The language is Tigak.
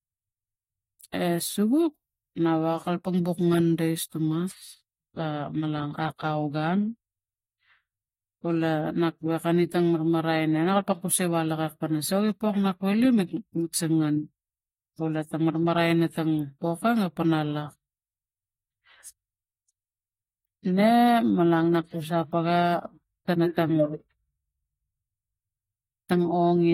e suvuk na wa kalapang buk nang dais tumas a malang akau gun ula wakani tang marmarai ina na kalapang kuse wala pana sogi pok lo kule nuk si sang ngan wewak ta marmarai la ina poge nuk pana wang lak ne malang na nu kusa paga mana tang tang ongina